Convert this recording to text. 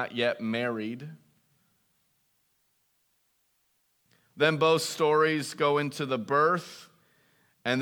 yet married. Then both stories go into the birth, and